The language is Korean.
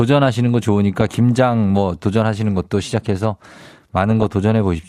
도전하시는 거 좋으니까 김장 뭐 도전하시는 것도 시작해서 많은 거 도전해 보십시오.